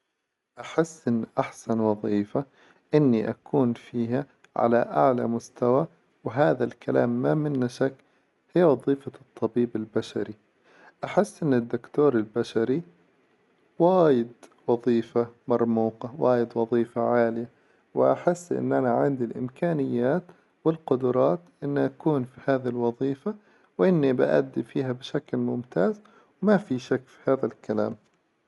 أحس إن أحسن وظيفة إني أكون فيها على أعلى مستوى، وهذا الكلام ما منه شك هي وظيفة الطبيب البشري، أحس إن الدكتور البشري وايد وظيفة مرموقة، وايد وظيفة عالية أحس إن أنا عندي الإمكانيات والقدرات إني أكون في هذي الوظيفة، وإني بأدي فيها بشكل ممتاز وما في شك في هذا الكلام.